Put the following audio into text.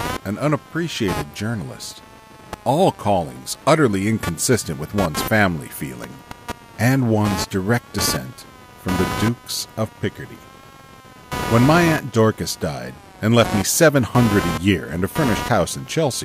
an unappreciated journalist. All callings utterly inconsistent with one's family feeling, and one's direct descent from the Dukes of Picardy. When my Aunt Dorcas died and left me seven hundred a year and a furnished house in Chelsea,